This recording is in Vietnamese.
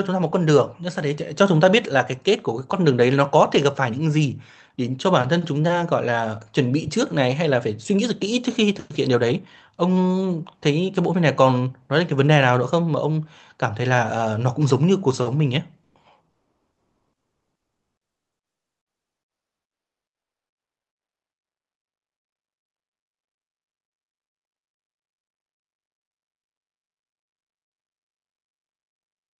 chúng ta một con đường nhưng sau đấy cho cho chúng ta biết là cái kết của cái con đường đấy nó có thể gặp phải những gì để cho bản thân chúng ta gọi là chuẩn bị trước này hay là phải suy nghĩ thật kỹ trước khi thực hiện điều đấy ông thấy cái bộ phim này còn nói đến cái vấn đề nào nữa không mà ông cảm thấy là ờ, nó cũng giống như cuộc sống mình ấy